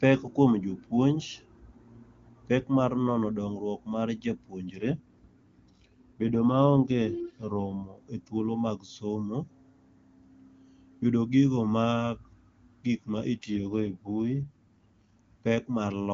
pek kuom jopuonj, pek mar nono dongruok mar jopuonjre, bedo ma onge romo e thuolo mag somo. Yudo gigo ma gik ma itiyogo e mbui, pek mar